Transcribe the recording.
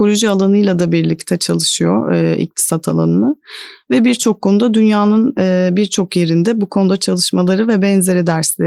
psikoloji alanıyla da birlikte çalışıyor e, iktisat alanını ve birçok konuda dünyanın e, birçok yerinde bu konuda çalışmaları ve benzeri dersleri